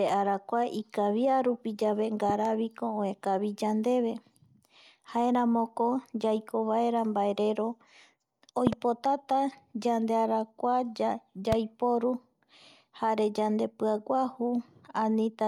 arakua ikavia rupi yave ngaraa viko oe kavi yandeve jaeramoko yaiko vaera mbaerero oipotata yandearakua yaiporu jare yandepiaguaju anita